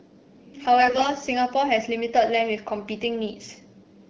however Singapore has limited land with competing needs